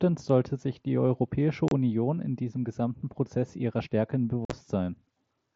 sollte sich die Europäische Union in diesem gesamten Prozess ihrer Stärken bewusst sein.